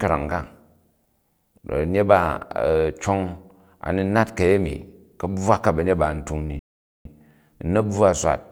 ka̱nkrang ka ba̱nyet ba cong, a ni nat kayemi ka̱bvwa ka ba̱nyet ba n tung ni u̱ na̱bvwa swat